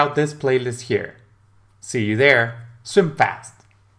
out this playlist here. See you there. Swim fast.